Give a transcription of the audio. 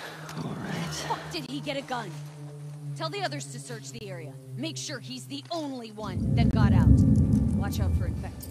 All right. Fuck did he get a gun? Tell the others to search the area. Make sure he's the only one that got out. Watch out for infected.